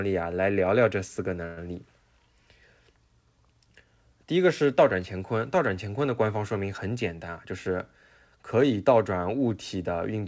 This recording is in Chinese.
力啊，来聊聊这四个能力。第一个是倒转乾坤。倒转乾坤的官方说明很简单啊，就是可以倒转物体的运